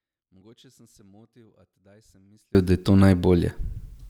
mislil, da je to najbolje.